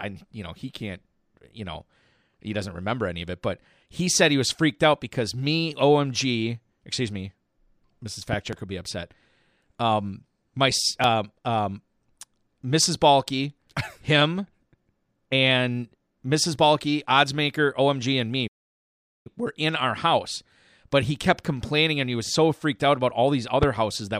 I you know, he can't, you know, he doesn't remember any of it. But he said he was freaked out because me, OMG, excuse me, Mrs. Fact Checker would be upset. Um, my um, um, Mrs. Balky, him, and Mrs. Balky, Oddsmaker, OMG, and me were in our house but he kept complaining and he was so freaked out about all these other houses that